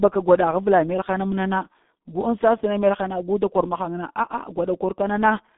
ka gwaɗa ha avla melha na mna na, gu ŋ sasa melha na, gu da kor mahaŋ mna na a-a gwaɗa kor ka nana